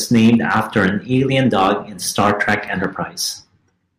named after an alien dog in Star Trek Enterprise.